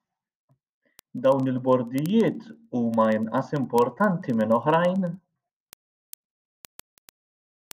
Dawn il-bordijiet huma inqas importanti minn oħrajn?